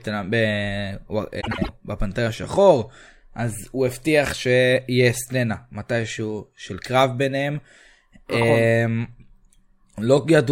אמ- נו, בפנתר השחור, אז הוא הבטיח שיהיה סננה מתישהו של קרב ביניהם. נכון. אמ, לא ידוע